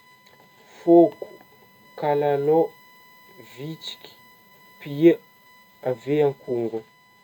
fôko, kalalao ,vitsiky avy eo akongo.